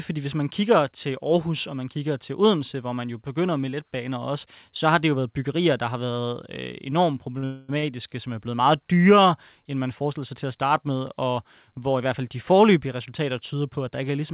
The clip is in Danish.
Fordi hvis man kigger til Aarhus, og man kigger til Odense, hvor man jo begynder med letbaner også, så har det jo været byggerier, der har været øh, enormt problematiske, som er blevet meget dyrere, end man forestillede sig til at starte med, og hvor i hvert fald de forløbige resultater tyder på, at der ikke er lige så